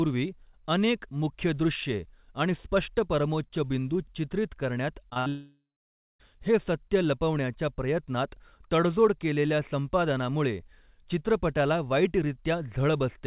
अनेक मुख्य दृश्ये आणि स्पष्ट परमोच्चबिंदु चित्रित करण्यात आले हे सत्य लपवण्याच्या प्रयत्नात तडजोड केलेल्या संपादनामुळे चित्रपटाला वाईटरित्या झळ बसते.